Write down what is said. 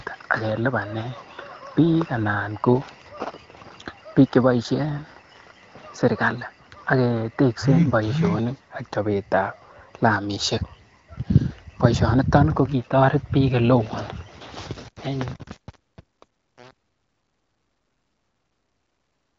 ih akelubanen Kik anan ko bik chebaishe en serkali aketeksen boisionik ak chobetab lamisiek. Boisioni ko kitoret bik oleo en boisionik ngamun kisire bik